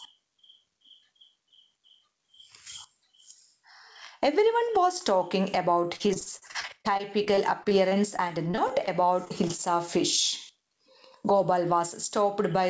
Everyone was talking about his typical appearance and not about Hilsa fish. Gopal was stopped by